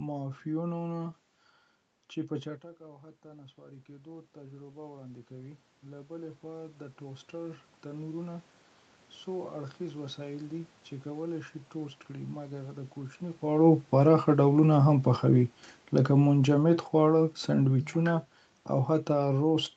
مافینونه، چې د چټک او حتی نسواري کیدو تجربه وړاندې کوي. له بلې خوا، د ټوسټر تنورونه څو اړخیز وسایل دي چې کولی شي ټوسټ کړي، مګر د کوچني خواړو پراخه ډولونه هم پخوي، لکه منجمد خواړه، سینڈوچونه، او حتی روسټ